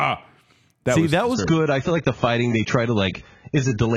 That See, was that was good. I feel like the fighting they try to like is a delay